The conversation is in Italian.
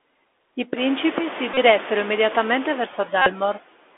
I principi si diressero immediatamente verso Dalmor,